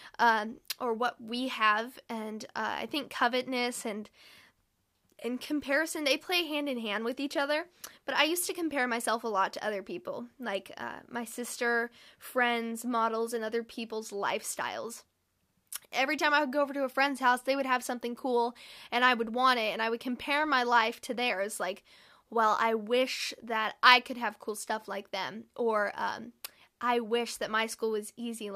um, or what we have. And uh, I think covetousness and in comparison, they play hand in hand with each other. But I used to compare myself a lot to other people, like uh, my sister, friends, models, and other people's lifestyles. Every time I would go over to a friend's house, they would have something cool and I would want it, and I would compare my life to theirs. Like, well, I wish that I could have cool stuff like them, or um, I wish that my school was easy